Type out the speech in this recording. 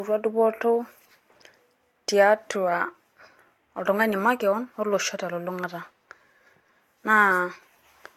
dupoto tiatua oltung`ani makewon o losho te lulung`ata. Naa